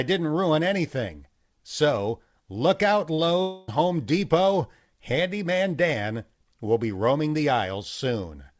didn't ruin anything. So, look out, Lowe's Home Depot. Handyman Dan will be roaming the aisles soon.